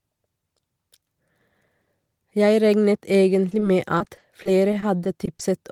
Jeg regnet egentlig med at flere hadde tipset